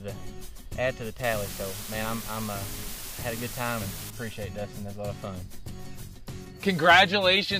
the add to the tally. So, man, I'm I'm uh, had a good time and appreciate Dustin. That's a lot of fun. Congratulations,